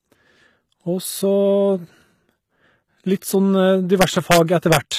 Og så litt sånn diverse fag etter hvert.